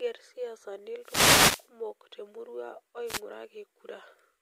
siasani iltungana kumok temurua oing'uraki kura.